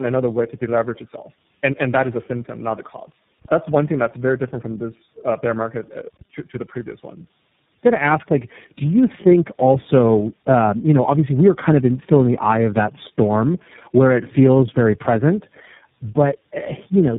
another way to deleverage itself. And, and that is a symptom, not the cause. That's one thing that's very different from this uh, bear market uh, to, to the previous one going to ask, like, do you think also, um, you know, obviously we are kind of in, still in the eye of that storm where it feels very present, but uh, you know,